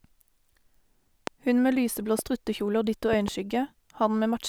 Hun med lyseblå struttekjole og ditto øyenskygge, han med